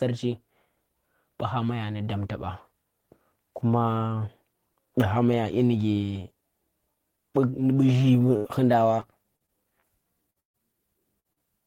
sarchi bu hama ya ndi damtaba kuma ɓu hama ya ƙyinike ɓu zhee ghunda wa